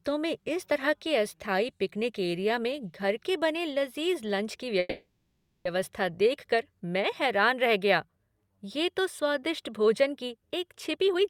में इस तरह के अस्थायी पिकनिक एरिया में घर के बने लज़ीज़ लंच की व्यवस्था देख कर मैं हैरान रह गया। ये तो स्वादिष्ट भोजन की एक छिपी हुई